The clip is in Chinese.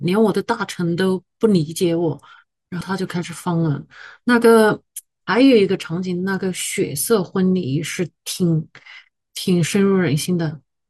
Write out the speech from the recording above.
连我的大臣都不理解我，然他就开始疯了。那个还有一个场景，那个血色婚礼是挺挺深入人心的。